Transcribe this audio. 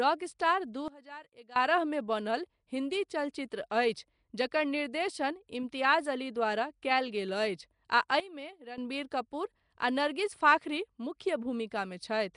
Rockstar दू हजार एगारह मे बनल हिन्दी चलचित्र अछि जकर निर्देशन इम्तियाज अली द्वारा कयल गेल अछि आ एहिमे रणबीर कपूर आ नर्गिस फाखरी मुख्य भूमिकामे छथि।